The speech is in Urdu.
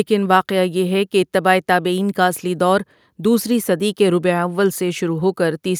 لیکن واقعہ یہ ہے کہ اتباعِ تابعین کا اصلی دور دوسری صدی کے ربع اوّل سے شروع ہوکر تیسری